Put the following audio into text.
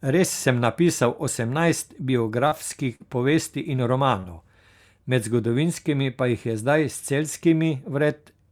Res sem napisal osemnajst biografskih povesti in romanov, med zgodovinskimi pa jih je zdaj s Celjskimi vred